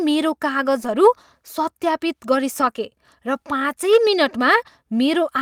मेरो कागजहरू सत्यापित गरिसके र पाँचै मिनटमा मेरो